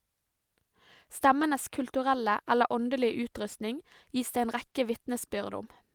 Stemmenes kulturelle eller åndelige utrustning gis det en rekke vitnesbyrd om.